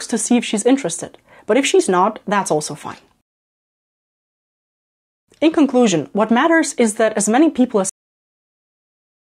to see if she's interested. But if she's not, that's also fine. In conclusion, what matters is that as many people as